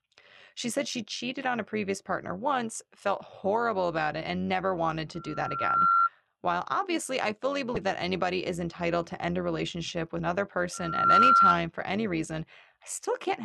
She said she cheated on a previous partner once, felt horrible about it, and never wanted to do that again. While obviously I fully believe that anybody is entitled to end a relationship with another person at any time for any reason, I still can't